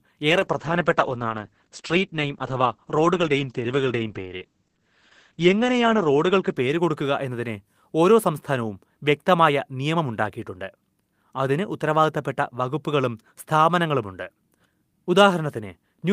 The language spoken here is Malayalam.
ഏറെ പ്രധാനപ്പെട്ട ഒന്നാണ് സ്ട്രീറ്റ് നെയിം അഥവാ റോഡുകളുടെയും തെരുവുകളുടെയും പേര് എങ്ങനെയാണ് റോഡുകൾക്ക് പേര് കൊടുക്കുക എന്നതിന് ഓരോ സംസ്ഥാനവും വ്യക്തമായ നിയമമുണ്ടാക്കിയിട്ടുണ്ട് അതിന് ഉത്തരവാദിത്തപ്പെട്ട വകുപ്പുകളും സ്ഥാപനങ്ങളുമുണ്ട് ഉദാഹരണത്തിന് ന്യൂ